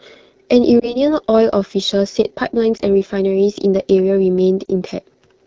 an Iranian oil official said pipelines and refineries in the area remained intact